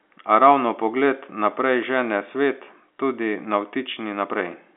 A ravno pogled naprej žene svet, tudi navtični, naprej.